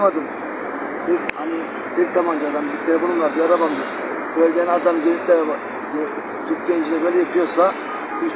inanamadım. Tek, hani tek tabancadan bir telefonumla bir arabamda bölgenin adam gelip de Türk gencine böyle yapıyorsa hiç